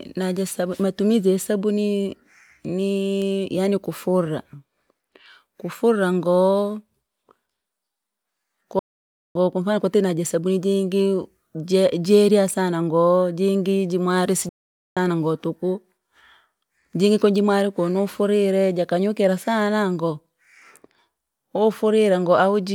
naja sab- matumizi ya sabuni, nii yaan kufurira, kufurira ngoo, koo ngoo kwa mfano kwatite naja sabuni jingi, je- jerya sana ngoo, jingi jimwasi sijerya sana ngoo tuku, jingi ko jimware ko nofurire jakanyukire sana ngoo. ko wafurire ngoa au